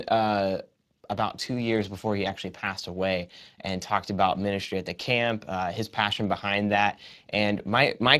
uh, about two years before he actually passed away and talked about ministry at the camp, uh, his passion behind that. And my, my